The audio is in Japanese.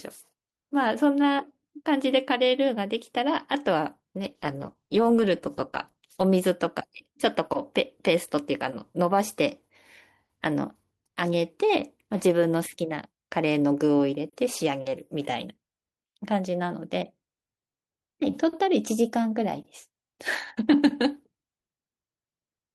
しょう。まあ、そんな感じでカレールーができたら、あとはね、あの、ヨーグルトとか、お水とか、ちょっとこう、ペ、ペーストっていうか、あの、伸ばして、あの、揚げて、まあ、自分の好きなカレーの具を入れて仕上げるみたいな。感じなので、はい、トータル1時間ぐらいです。